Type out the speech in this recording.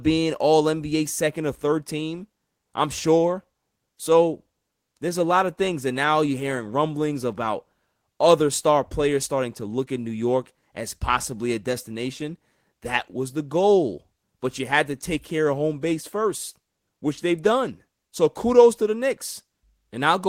being all NBA second or third team, I'm sure. So there's a lot of things, and now you're hearing rumblings about other star players starting to look at New York as possibly a destination. That was the goal. But you had to take care of home base first, which they've done. So kudos to the Knicks. And I'll go